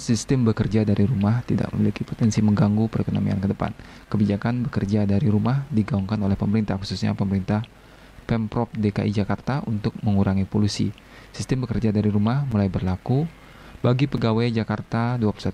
sistem bekerja dari rumah tidak memiliki potensi mengganggu perekonomian ke depan. Kebijakan bekerja dari rumah digaungkan oleh pemerintah, khususnya pemerintah Pemprov DKI Jakarta untuk mengurangi polusi. Sistem bekerja dari rumah mulai berlaku bagi pegawai Jakarta 21